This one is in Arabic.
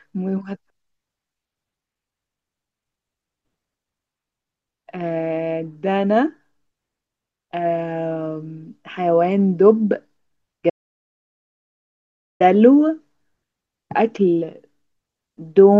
مهم. آه دانا آه حيوان دب دلو أكل دوم